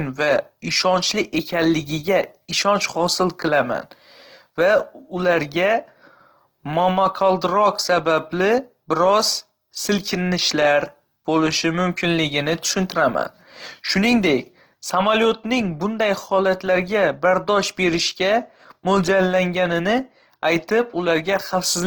va ishonchli ekanligiga ishonch hosil qilaman va ularga momaqaldiroq sababli biroz silkinishlar bo‘lishi mumkinligini tushuntiraman. Shuningdek, samolyotning bunday holatlarga bardosh berishga mo‘ljallanganini aytib, ularga